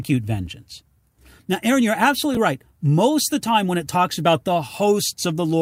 vengeance. Now, Aaron, you're absolutely right. Most of the time, when it talks about the hosts of the